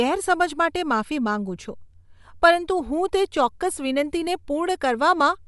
ગેરસમજ માટે માફી માંગું છું, પરંતુ હું તે ચોક્કસ વિનંતીને પૂર્ણ કરવામાં